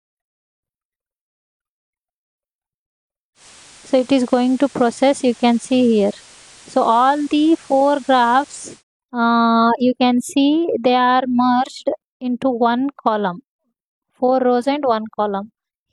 So it is going to process you can see here. So all the four graphs uh, you can see they are merged into one column. Four rows and one column.